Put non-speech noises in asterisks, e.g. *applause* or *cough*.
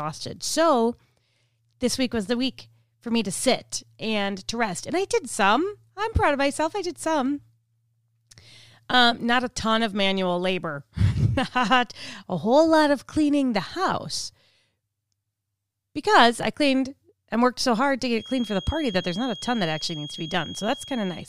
exhausted. So this week was the week for me to sit and to rest. And I did some. I'm proud of myself. I did some. Um, not a ton of manual labor, *laughs* not a whole lot of cleaning the house because I cleaned and worked so hard to get it clean for the party that there's not a ton that actually needs to be done. So that's kind of nice.